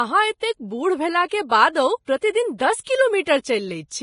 अहाँ एतेक बूढ़ भेलाक बादहु प्रतिदिन दश किलोमीटर चलि लैत